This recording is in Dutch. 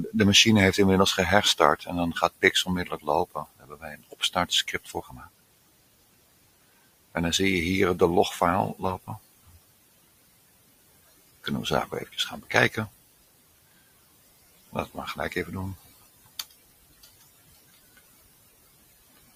de machine heeft inmiddels geherstart en dan gaat Pix onmiddellijk lopen. Daar hebben wij een opstartscript voor gemaakt. En dan zie je hier de logfile lopen. Kunnen we zaken even gaan bekijken. Laten we maar gelijk even doen.